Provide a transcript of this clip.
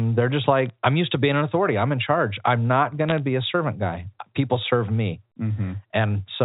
they're just like, I'm used to being an authority. I'm in charge. I'm not going to be a servant guy. People serve me. Mm-hmm. And